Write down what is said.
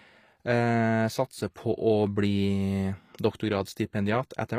Jeg satser på å bli doktorgradsstipendiat etter